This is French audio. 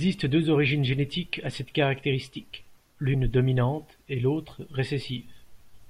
existe deux origines génétiques à cette caractéristique, l'une dominante et l'autre récessive.